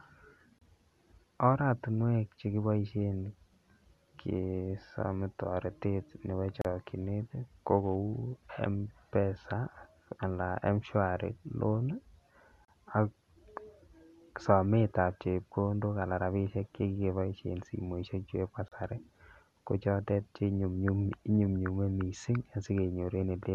Oratumwek chekiboishen kesomen toretet nebo chokinet tii ko kou M'PESA anan ko Mshwari loan ak sometab chepkondok ana rabishek chekikeboishen simoishek chu eb kasari ko chotet chenyumnyum inyumnyumen missing asikenyor en olemoii